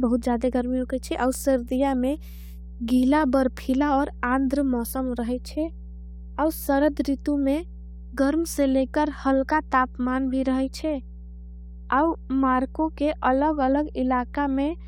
बहुत जादे गर्मी। होखेच्छे और मारको के अलग अलग। इलाका में